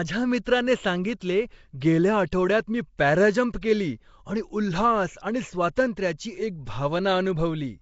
माझ्या मित्राने सांगितले, गेल्या आठवड्यात मी पॅराजंप केली आणि उल्हास आणि स्वातंत्र्याची एक भावना अनुभवली.